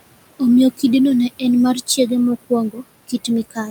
Omiyo kidino ne en mar chiege mokwongo (Kit Mikayi).